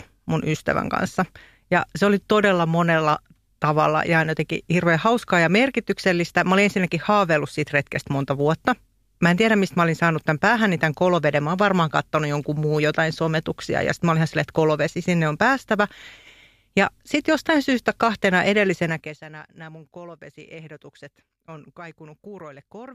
mun ystävän kanssa. Ja se oli todella monella tavalla ja jotenkin hirveän hauskaa ja merkityksellistä. Mä olin ensinnäkin haaveillut siitä retkestä monta vuotta. Mä en tiedä, mistä mä olin saanut tämän päähän, niin tämän koloveden. Mä oon varmaan katsonut jonkun muun jotain sometuksia ja sitten mä olin ihan silleen, että kolovesi, sinne on päästävä. Ja sitten jostain syystä kahtena edellisenä kesänä nämä mun kolovesiehdotukset on kaikunut kuuroille korville.